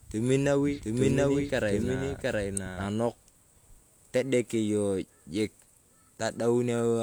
Tomia nawi tomin kerai nanok todek yong jik todaunos